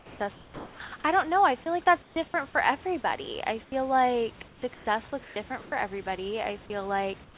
successful? I don't know. I feel like that's different for everybody. I feel like success looks different for everybody. I feel like